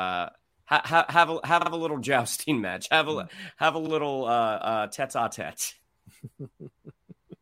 uh, ha- ha- have a have a little jousting match, have a mm. have a little tete a tete.